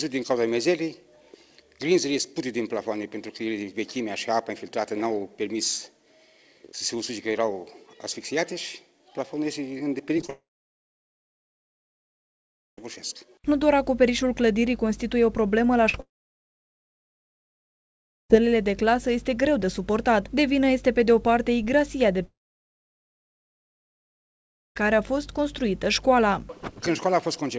din cauza mezelii, Grinzele spute din plafoane pentru că ele din vechimea și apa infiltrată n-au permis să se usuce că erau asfixiate și plafonul este în pericol prăbușească. Nu doar acoperișul clădirii constituie o problemă la școala sălile de clasă este greu de suportat. De vină este pe de o parte igrasia de pe care a fost construită școala. Când școala a fost